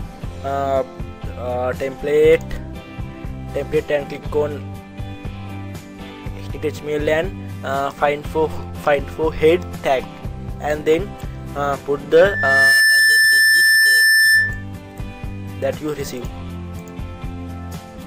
uh, uh, template template and click on HTML and uh, find for find for head tag and then uh, put the uh, and then put this code that you receive